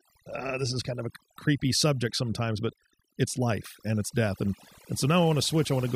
uh, this is kind of a creepy subject sometimes, but it's life and it's death. And and so now I want to switch. I want to go